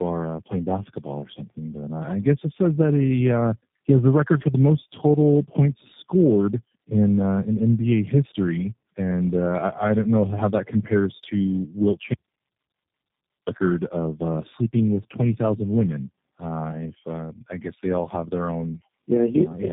uh, playing basketball or something. But uh, I guess it says that he uh, he has the record for the most total points scored in uh, in NBA history, and uh, I, I, don't know how that compares to Wilt record of uh, sleeping with twenty thousand women. Uh, if I guess they all have their own yeah, he, uh, yeah.